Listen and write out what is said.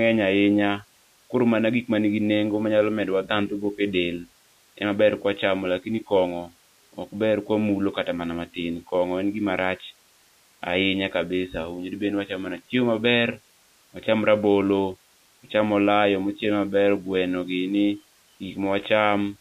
mangeny ahinya. Koro mana gikma nigi nengo manyalo medowa ndhandhu moko e del ema ber ka wachamo lakini kongo ok ber ka wamulo kata matin. Kongo en gima rach ahinya kabisa, onego bedni wachamo chiemo maber, wacham rabolo, wacham olayo mochiel maber, gweno gini, gik ma wacham,